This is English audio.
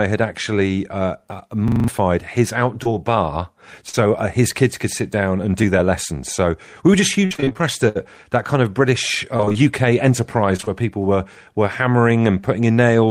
had actually uh, uh, modified his outdoor bar so uh, his kids could sit down and do their lessons. So we were just hugely impressed at that kind of British or UK enterprise where people were, were hammering and putting in nails